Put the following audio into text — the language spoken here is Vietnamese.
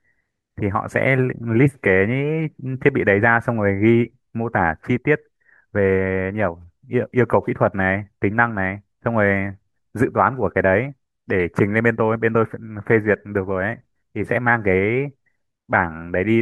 thì họ sẽ list cái những thiết bị đấy ra xong rồi ghi mô tả chi tiết về nhiều yêu, yêu cầu kỹ thuật này tính năng này xong rồi dự toán của cái đấy để trình lên bên tôi bên tôi phê phê duyệt được rồi ấy thì sẽ mang cái bảng đấy đi